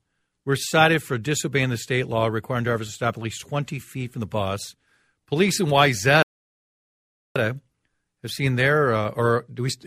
were cited for disobeying the state law requiring drivers to stop at least 20 feet from the bus. Police in Wayzata have seen their, uh, or do we,